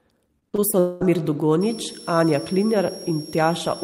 To so Damir Dugonjić, Anja Klinar in Tjaša Oder.